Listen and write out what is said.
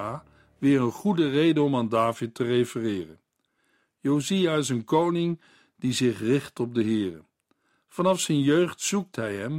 weer een goede reden om aan David te refereren. Josia is een koning die zich richt op de Here. Vanaf zijn jeugd zoekt hij hem